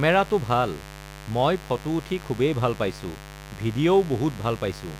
কেমেৰাটো ভাল মই ফটো উঠি খুবেই ভাল পাইছোঁ ভিডিঅ'ও বহুত ভাল পাইছোঁ